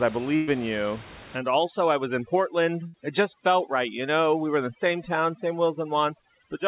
I believe in you. And also, I was in Portland. It just felt right, you know? We were in the same town, same wills and wants. But don't worry,